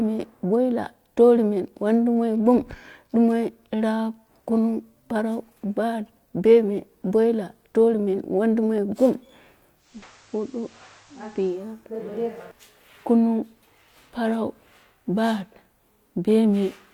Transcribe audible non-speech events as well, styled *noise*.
bemei, baila torumen, wandumoi, gum. Dumoi, rap, kunung, parau, bat, bemei, baila torumen, wandumoi, gum. *noise* kunung, parau, bat, bemei,